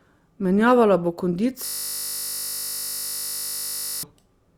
Menjavala bo kondicijsko